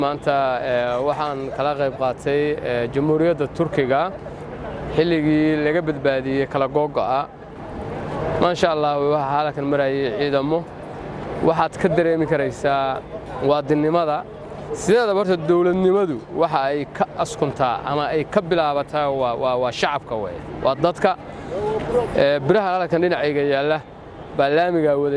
maanta eh, waxaan kala qayb qaatay eh, jamhuuriyadda turkiga xilligii laga badbaadiyey kala googo'a maasha allah waa halkan marayay ciidamo waxaad ka dareemi karaysaa waadinimada sideedaba horta dawladnimadu waxa ay ka askuntaa ama ay ka bilaabataa waa shacabka wey waa dadka biraha halkan dhinacayga yaalla baalaamigaa wada